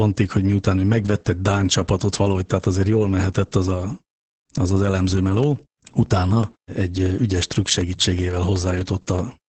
pontig, hogy miután ő megvette egy Dán csapatot valahogy, tehát azért jól mehetett az a, az, az elemző meló, utána egy ügyes trükk segítségével hozzájutott a